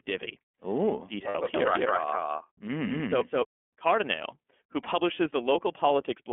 Divvy. Ooh, detail here. Fracas. Mm. So Cardinale, who publishes the local politics